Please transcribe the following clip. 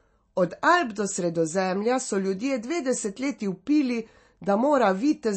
Od Alp do Sredozemlja so ljudje dve desetletji vpili, da mora Vitez